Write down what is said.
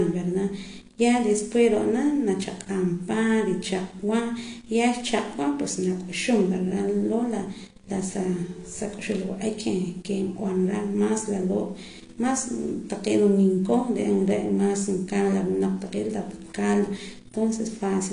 verd ya despues ro'na nachaq'aam pa nrichaq'wa yaa xchaq'wa pues na k'uxum verda loo' la sa k'uxb'al wa'ek ke nb'anaraa maas laloo' maas taqee' tomiinko' re' re' maas nkaa la winaq taqee' la caldo tonce facil